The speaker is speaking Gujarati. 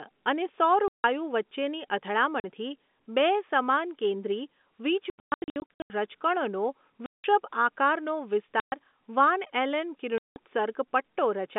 અને સૌર વાયુ વચ્ચેની અથડામણથી બે સમાનકેન્દ્રી વીજભારયુકત રજકણો નો વૃષભ આકારનો વિસ્તાર વાન ઍલન કિરણોત્સર્ગ પટ્ટો